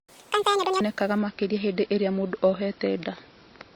Kanja ya nyondo nĩyonekaga makĩria hĩndĩ irĩa mũndũ ohete nda